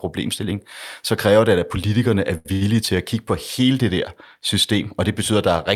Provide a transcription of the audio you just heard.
problemstilling, så kræver det, at politikerne er villige til at kigge på hele det der system. Og det betyder, at der er